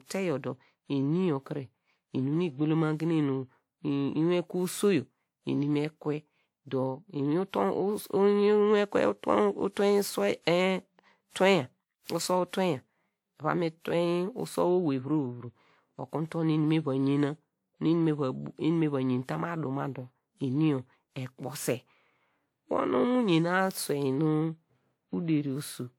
teyo dor eni yor kre lnum nu igbulamagne nu lnwekue oso yor eni me kwe dor lnwin utom ekere usewu lwenya miva mi twenyi usowu owey vure owey vuro okunu tua nu eni me ova yena eni miva yen lamadu ma dor eni yor ekpuse oho nu mu yen aswei nu uderi oso,